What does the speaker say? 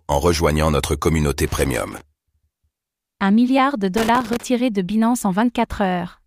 en rejoignant notre communauté premium. Un milliard de dollars retirés de Binance en 24 heures.